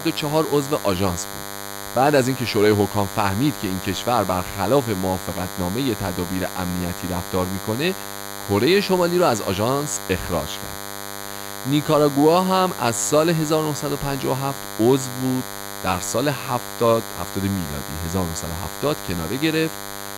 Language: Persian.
94 عضو آژانس بود بعد از اینکه شورای حکام فهمید که این کشور برخلاف نامه تدابیر امنیتی رفتار میکنه کره شمالی رو از آژانس اخراج کرد نیکاراگوا هم از سال 1957 عضو بود در سال 70 70 میلادی 1970 کناره گرفت